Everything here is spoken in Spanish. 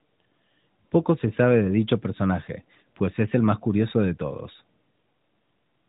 Poco se sabe de dicho personaje, pues es el más curioso de todos.